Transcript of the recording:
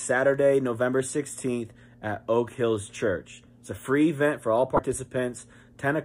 Saturday, November 16th at Oak Hills Church. It's a free event for all participants, 10